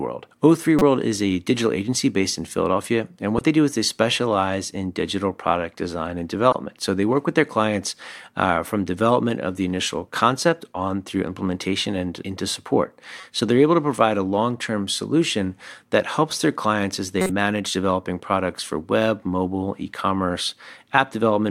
World. O3 World is a digital agency based in Philadelphia, and what they do is they specialize in digital product design and development. So they work with their clients uh, from development of the initial concept on through implementation and into support. So they're able to provide a long term solution that helps their clients as they manage developing products for web, mobile, e commerce, app development,